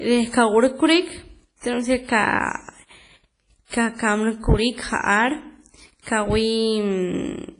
Reh kawura kurik tenes ke ka kaakamana kurik ja'ar kawii'